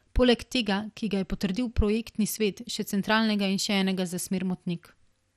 Poleg tega, ki ga je potrdil projektni svet, še centralnega in še enega za smer Motnik.